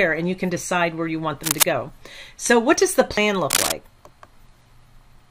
and you can decide where you want them to go so what does the plan look like